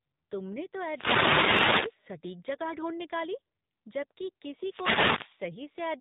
तुमने तो ऐड्रेस की बिलकुल सटीक जगह ढूंढ निकाली, जबकि किसी को भी सही से